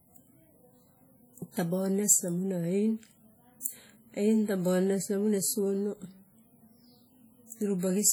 tet taba ones lamun oin, oin taba ones lamun eesiono punabo xis